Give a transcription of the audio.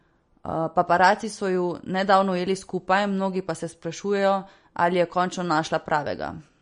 Paparaci so ju nedavno ujeli skupaj, mnogi pa se sprašujejo, ali je končno našla pravega.